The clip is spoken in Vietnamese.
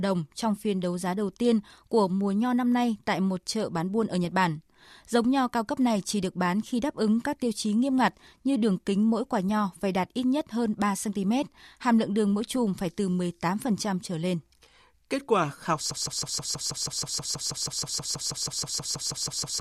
đồng trong phiên đấu giá đầu tiên của mùa nho năm nay tại một chợ bán buôn ở Nhật Bản. Giống nho cao cấp này chỉ được bán khi đáp ứng các tiêu chí nghiêm ngặt như đường kính mỗi quả nho phải đạt ít nhất hơn 3 cm, hàm lượng đường mỗi chùm phải từ 18% trở lên. Kết quả khảo sát người